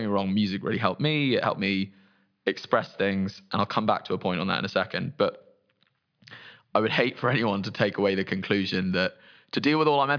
get me wrong, music really helped me. It helped me express things. And I'll come back to a point on that in a second. But I would hate for anyone to take away the conclusion that to deal with all our mental